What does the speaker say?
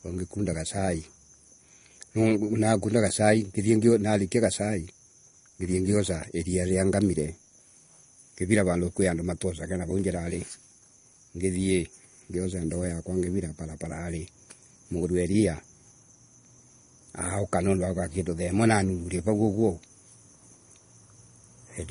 Koguo ngikunda gacai. Nariia gacai ngithie ngioca iria ngamire. Ndirira vandukwiandu matwocagira navau njirari. Ngithie. ngioca ndoo yakwa ngivira baraparari. Mundu wa ina agauka nomdu agauka thha imwe na nuthu vau uguo.